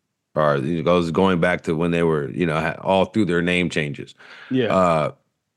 or goes going back to when they were you know all through their name changes. Yeah. Uh,